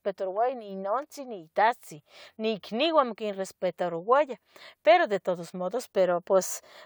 quirespetarouaya ni nontzi, ni tahtzi, nicniua nioquinrespetarouaya, pero de todos modos pero pos